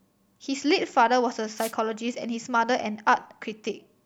his late father was a psychologist and his mother an art critic